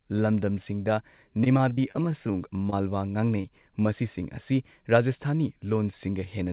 ꯂꯝꯗꯝꯁꯤꯡꯗ ꯅꯤꯃꯥꯗꯤ ꯑꯃꯁꯨꯡ ꯃꯥꯜꯋꯥ ꯉꯥꯡꯅꯩ꯫ ꯃꯁꯤꯁꯤꯡ ꯑꯁꯤ ꯔꯥꯖꯁꯊꯥꯅꯤ ꯂꯣꯟꯁꯤꯡꯒ ꯍꯦꯟꯅ